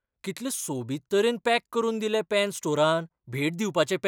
कितलें सोबीत तरेन पॅक करून दिलें पॅन स्टोरान भेट दिवपाचें